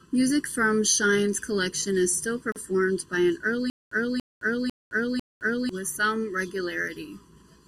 Music from Schein's collection is still performed by early with some regularity.